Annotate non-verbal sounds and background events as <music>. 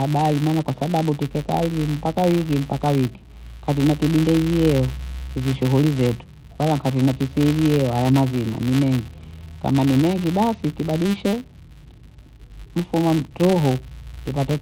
habayi maana kwa sababu tukieka hivi mpaka wiki mpaka wiki, kati nakibinda hivi yeo hizi shughuli zetu, nkawa kati nakisivyee hawa mazina ni mengi kama ni mengi basi tibadiyishe <hesitation> mfumo ntuhu tipate <hesitation>